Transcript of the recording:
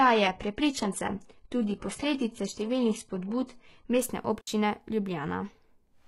je, prepričan sem, tudi posledica številnih spodbud Mestne občine Ljubljana.